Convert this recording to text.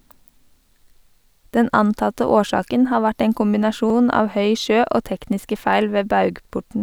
Den antatte årsaken har vært en kombinasjon av høy sjø og tekniske feil ved baugporten.